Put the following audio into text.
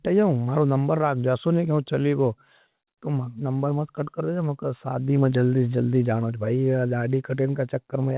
मिनट आप रुकिए, नंबर मत काटिए, अपना शादी में जल्दी से जल्दी जाना।